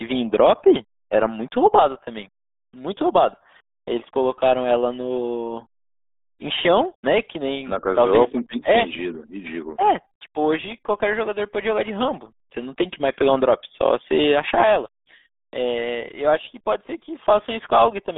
vinha em drop era muito roubada também. Muito roubada. Eles colocaram ela no, em chão, né? Que nem Na casa talvez com pinto é, Perdido, ridículo. É, tipo, hoje qualquer jogador pode jogar de Rambo. Você não tem que mais pegar um drop, só você achar ela. É, eu acho que pode ser que façam isso com a AUG também,